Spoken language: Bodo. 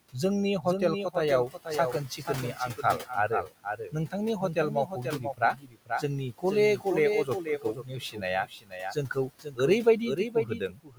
जोंनि हटेल खथायाव साखोन-सिखोननि आंखाल आरो नोंथांनि हटेल मावख'गिरिफ्रा जोंनि गले-गले अजदफोरखौ नेवसिनाया जोंखौ ओरैबायदि दुखु होदों,